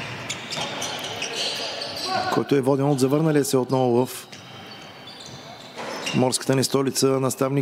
Който е воден от завърналия се отново в морската ни столица наставник